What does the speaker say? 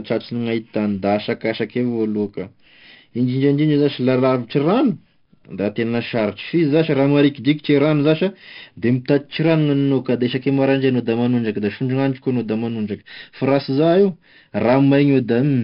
tratry gn'hain-tany da asakasaky avao aloha ka, indindrindrindra zash raha lavitry rano da tena sarotry, f'izy zash raha marikidrikitre rano zasha da miatitry rano anao ka isaky maraindray anao da magnano agnzay ka da sondrogn'andro koa anao da manondraky, raha sy iza io raha maigna io da